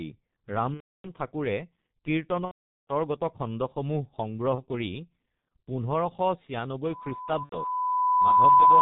ৰামচৰণ ঠাকুৰে কীৰ্তনৰ অন্তৰ্গত খণ্ডসমূহ সংগ্ৰহ কৰি ১৫৯৬ খৃঃত মাধৱদেৱৰ